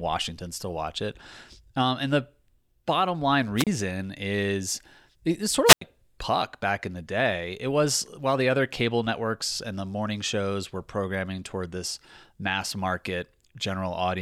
Washington still watch it. Um, and the bottom line reason is it's sort like Puck back in the day. It was while the other cable networks and the morning shows were programming toward this mass market general audience